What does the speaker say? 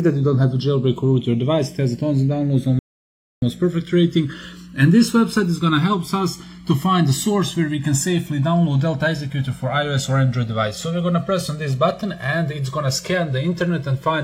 you don't have to jailbreak or root your device, it has tons of downloads, almost perfect rating, and this website is gonna help us to find the source where we can safely download Delta Executor for iOS or Android device. So we're gonna press on this button and it's gonna scan the internet and find